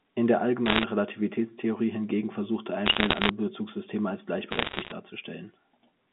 In der allgemeinen Relativitätstheorie hingegen versuchte Einstein, alle Bezugssysteme als gleichberechtigt darzustellen.